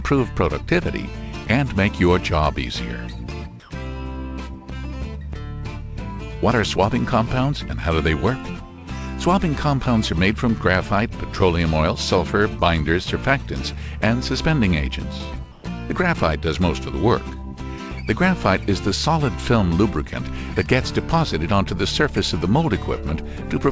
improve productivity and make your job easier. What are swabbing compounds and how do they work? Swabbing compounds are made from graphite, petroleum oil, sulfur, binders, surfactants, and suspending agents. The graphite does most of the work. The graphite is the solid film lubricant that gets deposited onto the surface of the mold equipment to